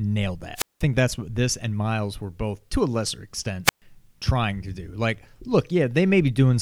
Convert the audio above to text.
nailed that. think that's what this and Miles were both, to a lesser extent, trying to do. Like, look, yeah, they may be doing